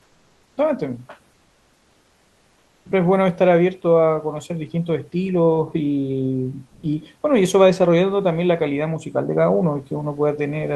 Justamente. Siempre es bueno estar abierto a conocer distintos estilos y, y, bueno, y eso va desarrollando también la calidad musical de cada uno, que uno pueda tener